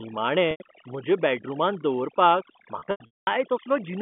निमाणें म्हज्या बॅडरूमांत दवरपाक म्हाका जाय तसलो